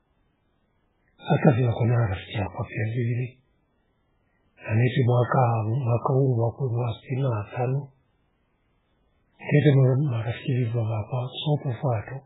hata via konara rafkia kwapia vilevile hanete mwaka mh mwaka wakwevu wa sti na tanu, gete mvere marafiki viva vakwa kusopufu ato